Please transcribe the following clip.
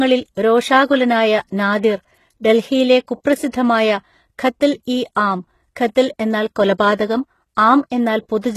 രോഷാകുലനായ നാദിർ, ഡൽഹിയിലെ കുപ്രസിദ്ധമായ ഖത്ൽ ഇ ആം (ഖത്ൽ എന്നാൽ കൊലപാതകം, ആം എന്നാൽ